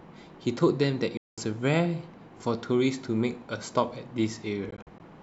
he told them that it was rare for tourists to make a stop at this area